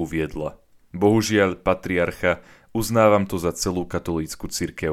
uviedla. Bohužiaľ, patriarcha, uznávam to za celú katolícku cirkev.